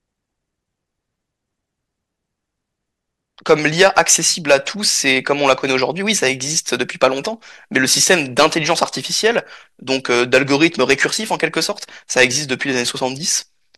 comme l'IA accessible à tous et comme on la connaît aujourd'hui, oui, ça existe depuis pas longtemps, mais le système d'intelligence artificielle, donc euh, d'algorithme récursif en quelque sorte, ça existe depuis les années 70,